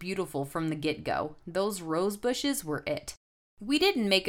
beautiful from the get go. Those rose bushes were it. We didn't make